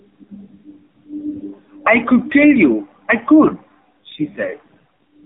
“I could kill you, I could!” she said.